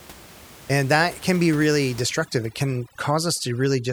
And that can be really destructive. It can cause us to really just